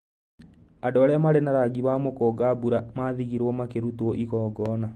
Andũ arĩa maarĩ na rangi wa mũkũnga-mbura maathigirwo makĩrutwo igongona.